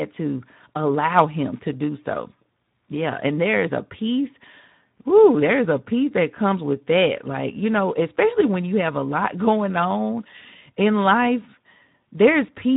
to allow Him to do so. Yeah. And there is a peace Ooh, there's a peace that comes with that. Like, you know, especially when you have a lot going on in life, there's peace